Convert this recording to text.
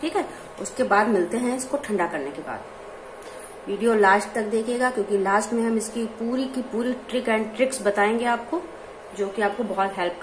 ठीक है उसके बाद मिलते हैं इसको ठंडा करने के बाद वीडियो लास्ट तक देखिएगा क्योंकि लास्ट में हम इसकी पूरी की पूरी ट्रिक एंड ट्रिक्स बताएंगे आपको जो कि आपको बहुत हेल्प